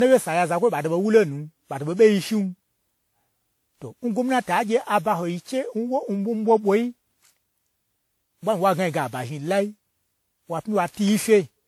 wye nsa oya zakwoi ɓa to ɓo wu lonu, fa to ɓo n ɓai shin, tongwomnate gye a ba hon yii che n ɓoho ɓoho yi, wo ɓa myi wa gna yi ge abazhni lo lo lai, wa pmyi wa twu fi fye